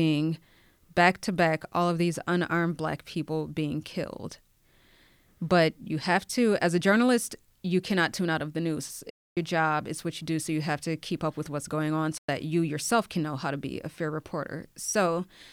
seeing back to back all of these unarmed black people being killed. But you have to, as a journalist, you cannot tune out of the news. your job, it's what you do, so you have to keep up with what's going on so that you yourself can know how to be a fair reporter. So